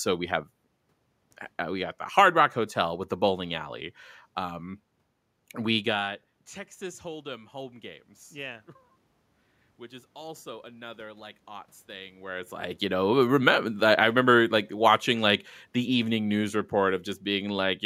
so we have uh, we got the Hard Rock Hotel with the bowling alley. Um, we got Texas Hold'em home games. Yeah. which is also another like aughts thing where it's like you know uh, remember I remember like watching like the evening news report of just being like you